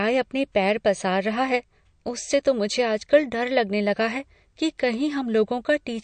अपने पैर पसार रहा है, उससे तो मुझे आज कल डर लगने लगा है कि कहीं हम लोगों का टीचिंग